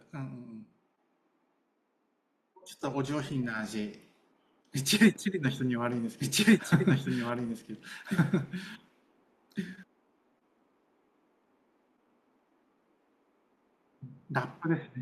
うんうん。ちょっとお上品な味。チリ、チリの人には悪いんですけど。ラップです